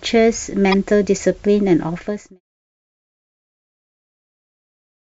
nurtures mental discipline and offers many other health benefits